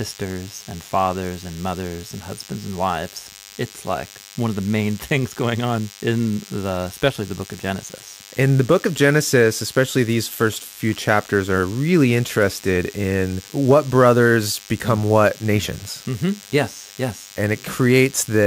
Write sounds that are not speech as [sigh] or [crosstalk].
sisters and fathers and mothers and husbands and wives. It's like one of the main [laughs] things going on in the especially the book of Genesis. In the book of Genesis, especially these first few chapters are really interested in what brothers become what nations. Mm-hmm. Yes, yes. And it creates